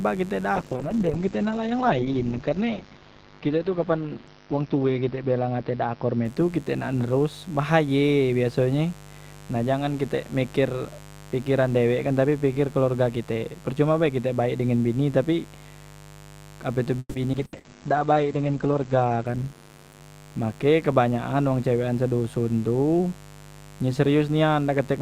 bak kite dak akor nah dem kite nak yang lain karne kite tu kapan wong tue kite be la ngate dak akor tu kite nak nerus bahaye biasenye, nah jangan kite mikir pikiran dewek kan tapi pikir keluarge kite percuma bae kite baik dengan bini tapi ape tu bini kite dak baek dengan keluarga kan, make kebanyakan wong cewekan se doson tu yang serius nian dak katek